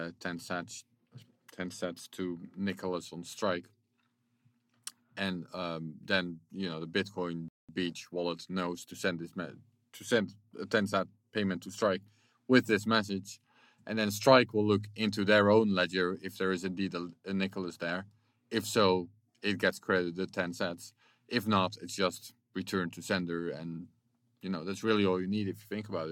ten sats, ten sets to Nicholas on strike and um, then you know the Bitcoin Beach wallet knows to send this me- to send a ten sat payment to Strike with this message, and then Strike will look into their own ledger if there is indeed a, a Nicholas there. If so, it gets credited ten sats. If not, it's just returned to sender, and you know that's really all you need if you think about